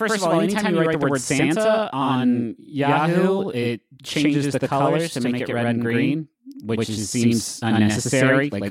first of all, anytime you write the word Santa on Yahoo, it changes the colors to make it red and green, which is, seems unnecessary, like